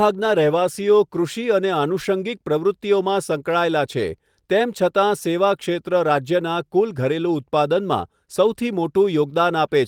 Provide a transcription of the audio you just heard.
રહેવાસીઓ કૃષિ અને આનુષંગિક પ્રવૃત્તિઓમાં સંકળાયેલા છે, તેમ છતાં સેવા ક્ષેત્ર રાજ્યનાં કુલ ઘરેલું ઉત્પાદનમાં સૌથી મોટું યોગદાન આપે